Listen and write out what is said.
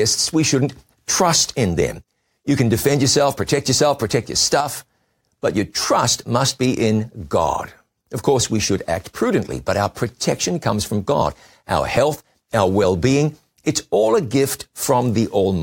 suggests we shouldn't trust in them. You can defend yourself, protect yourself, protect your stuff, but your trust must be in God. Of course, we should act prudently, but our protection comes from God. Our health, our well being, it's all a gift from the